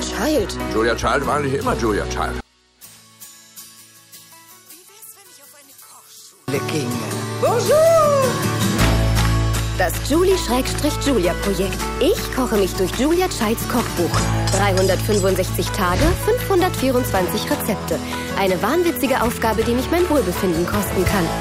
Child. Julia Child war eigentlich immer Julia Child. Wie wär's, wenn ich auf eine Kochschule ginge? Bonjour! Das Julie-Julia-Projekt. Ich koche mich durch Julia Childs Kochbuch. 365 Tage, 524 Rezepte. Eine wahnwitzige Aufgabe, die mich mein Wohlbefinden kosten kann.